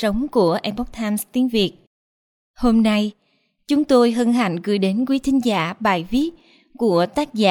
Sống của Epoch Times Tiếng Việt. Hôm nay, chúng tôi hân hạnh gửi đến quý thính giả bài viết của tác